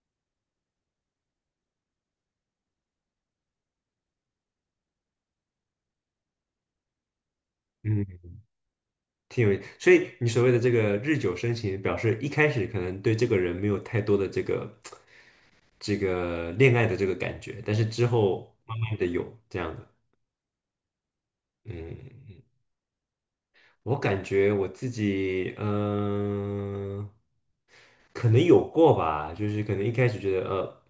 嗯，挺有，所以你所谓的这个日久生情，表示一开始可能对这个人没有太多的这个这个恋爱的这个感觉，但是之后慢慢的有这样的，嗯我感觉我自己，嗯、可能有过吧，就是可能一开始觉得，呃，